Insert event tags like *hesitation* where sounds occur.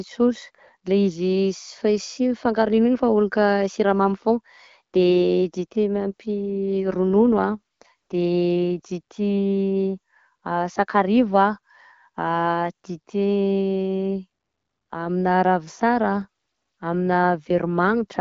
sotra, le izy sy i- s fa- sy mifangaro n'inon'inona fa ogno ka siramamy foagna, de dite miampy ronono a, de dite *hesitation* sakarivo a, *hesitation* dite amina ravisara a, amina veromagnitra,